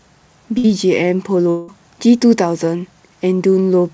B G M Polo G two thousand and Dunlopillo